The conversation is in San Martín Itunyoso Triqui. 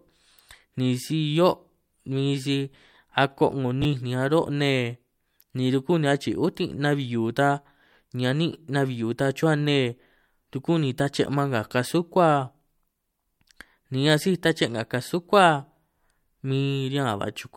ni si oꞌ ni si akoꞌ ngo nninj ni aroꞌ nne ni ruku ni achiꞌi utinꞌ naꞌbbi hiu ta ni aninꞌ naꞌbbi hiu ta chuhua ni ruku tache man nga kasukua, ni ñan sij tache nga kasukua mi ñan ka ba chukwi